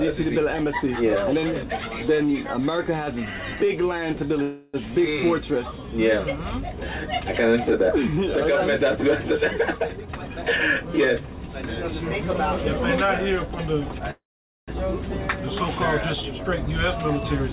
D.C. to build an embassy. Yeah. And then, then America has this big land to build this big mm. fortress. Yeah. I can answer that. The government has to answer that. yes if they're not here from the, the so-called just straight U.S. military,